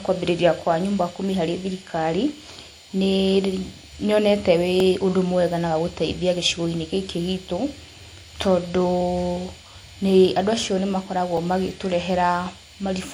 kũambĩrĩria kwa nyumba kumi harĩ thirikari, nĩnyonete ũrĩ ũndũ mwega na wa gũteithia gĩcigo-inĩ gĩkĩ gitũ, tondũ andũ acio nĩmakoragwo magĩtũrehera